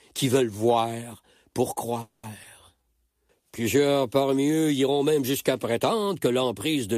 qui veulent voir pour croire. Plusieurs parmi eux iront même jusqu'à prétendre que l'emprise de